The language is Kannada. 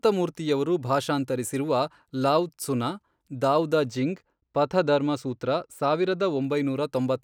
ಅನಂತಮೂರ್ತಿಯವರು ಭಾಷಾಂತರಿಸಿರುವ ಲಾವ್ ತ್ಸುನ, ದಾವ್ ದ ಜಿಂಗ್ ಪಥಧರ್ಮ ಸೂತ್ರ ಸಾವಿರದ ಒಂಬೈನೂರ